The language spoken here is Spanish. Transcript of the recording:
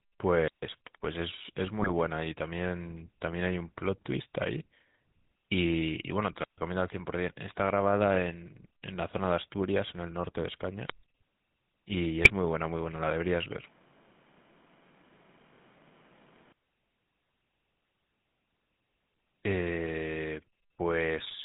Pues, pues es, es muy buena y también, también hay un plot twist ahí. Y, y bueno, te recomiendo al 100%. Está grabada en, en la zona de Asturias, en el norte de España, y es muy buena, muy buena, la deberías ver. Eh, pues